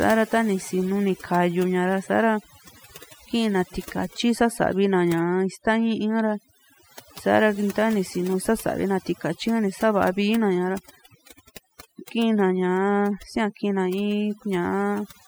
sa´ra tani sinu ni kayuña ra sa´ra kii´n ña tikatyi sasavi na ista i´iin ka´ra sa´ra tani sinu nisasavi tikatyika ni sinu ra sa´va vii na ña´ra kii´n na siakiina in ñaa